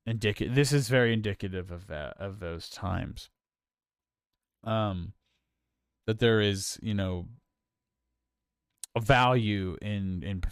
indicative. This is very indicative of that of those times. Um, that there is you know a value in in